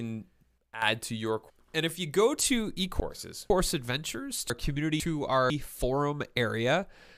can add to your courses. And if you go to eCourse Adventures to our community forum area,